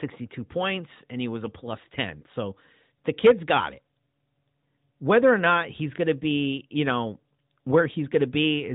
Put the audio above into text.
62 points, and he was a plus 10. So the kid's got it whether or not he's going to be, you know, where he's going to be is